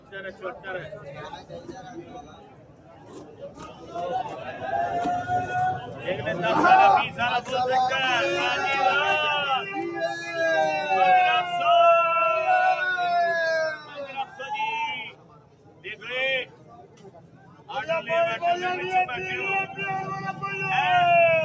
Are you living in the